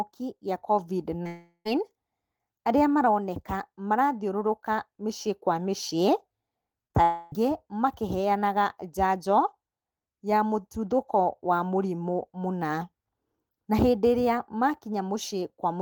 gĩa Covid-19, arĩa maroneka marathiũrũrũka mĩciĩ kwa mĩciĩ, ta rĩngĩ makĩheanaga njanjo ya mũtuthũko wa mũrimũ mũna. Na hĩndĩ ĩrĩa makinya mũciĩ kwa